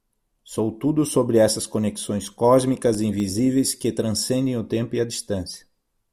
Sou tudo sobre essas conexões cósmicas invisíveis que transcendem o tempo e a distância.